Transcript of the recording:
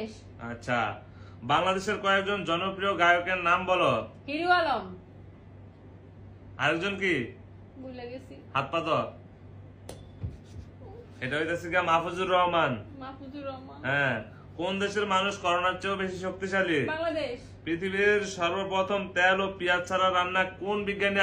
আচ্ছা বাংলাদেশের কয়েকজন জনপ্রিয় গায়কের নাম বলো হিরু আলম আরেকজন কি ভুলে গেছি হাত পাতো এটা হইতেছে গা মাহফুজুর রহমান মাহফুজুর রহমান হ্যাঁ কোন দেশের মানুষ করোনার চেয়েও বেশি শক্তিশালী বাংলাদেশ পৃথিবীর সর্বপ্রথম তেল ও পেঁয়াজ ছাড়া রান্না কোন বিজ্ঞানী